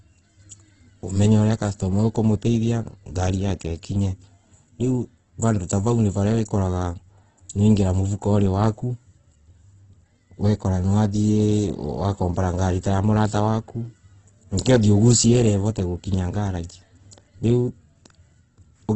umenye uria customer oyo ukomotethia ngari yake ikinye lau vandu ta vao ni varia okoraga niwatonya movukori waku wekoru niwathia wakombora ngari ta ya murata waku nikio uthie ugusie arie avote gukinya garage, lau